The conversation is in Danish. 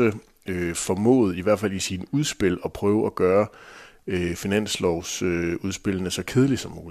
øh, formået, i hvert fald i sin udspil, at prøve at gøre øh, øh, finanslovsudspillene øh, så kedelige som muligt.